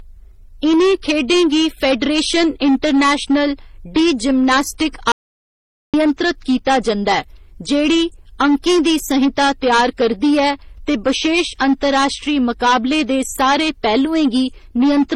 इ'नें खेढें गी फेडरेशन इंटरनेशनल डी जिम्नास्टिक नियंत्रत कीता जंदा ऐ, जेह्‌‌ड़ी अंकें दी संहिता त्यार करदी ऐ ते बशेश अंतर्राश्ट्री मकाबले दे सारे पहलुएं गी नियंत्रत